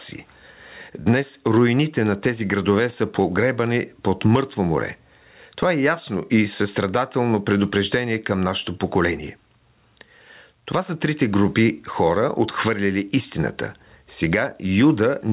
си. Днес руините на тези градове са погребани под мъртво море. Това е ясно и състрадателно предупреждение към нашето поколение. Това са трите групи хора, отхвърлили истината. Сега Юда